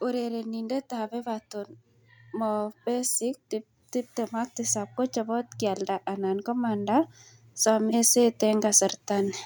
Urerenindet ab Everton Mo Besic, 27, kochobot kealda anan komanda someset eng kasarta ni.